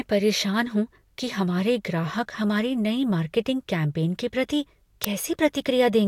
परेशान हूँ कि हमारे ग्राहक हमारी नई मार्केटिंग कैम्पेन के प्रति कैसी प्रतिक्रिया